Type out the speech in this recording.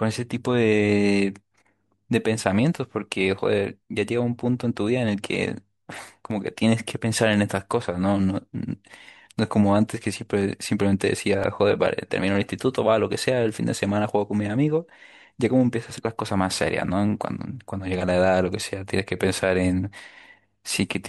ese tipo de, de pensamientos, porque, joder, ya llega un punto en tu vida en el que como que tienes que pensar en estas cosas, ¿no? No, n- no es como antes que siempre, simplemente decía, joder, vale, termino el instituto, va, lo que sea, el fin de semana juego con mis amigos, ya como empiezas a hacer las cosas más serias, ¿no? En Cuando, cuando llega la edad, lo que sea, tienes que pensar en sí que